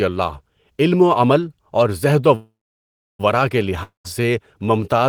علم و عمل اور زہد و ورع کے لحاظ سے ممتاز